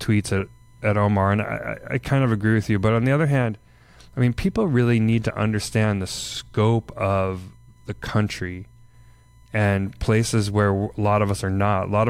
tweets at, at Omar, and I, I kind of agree with you. But on the other hand, I mean, people really need to understand the scope of the country and places where a lot of us are not. A lot